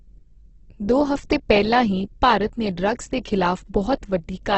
ਦੋ ਹਫ਼ਤੇ ਪਹਿਲਾਂ ਹੀ ਭਾਰਤ ਨੇ ਡ੍ਰੱਗਸ ਦੇ ਖ਼ਿਲਾਫ਼ ਬਹੁਤ ਵੱਡੀ